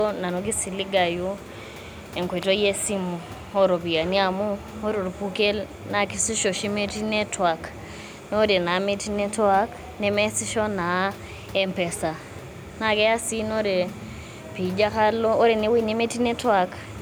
nanu kisiligayu enkoitoi e simu o ropiani amu ore orpukel naake meeti network naa ore naa metii network nemeasisho naa empesa. Naake eya sii ore pijo ake alo ore enewueji nemetii network,